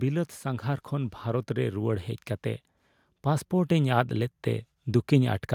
ᱵᱤᱞᱟᱹᱛ ᱥᱟᱸᱜᱷᱟᱨ ᱠᱷᱚᱱ ᱵᱷᱟᱨᱚᱛ ᱨᱮ ᱨᱩᱣᱟᱹᱲ ᱦᱮᱡ ᱠᱟᱛᱮ ᱯᱟᱥᱯᱳᱨᱴ ᱤᱧ ᱟᱫ ᱞᱮᱫᱛᱮ ᱫᱩᱠᱤᱧ ᱟᱴᱠᱟᱨ